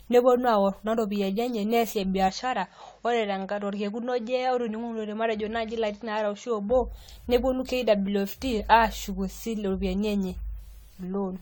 neponu aor kuna ropiyiani enye neasie biashara ore torkekun oje matejo nai larin aare arashu obo neponu KWFT ashuk iropiyiani enye .